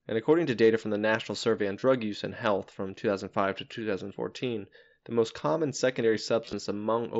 And according to data from the National Survey on Drug Use and Health from 2005 to 2014, the most common secondary substance among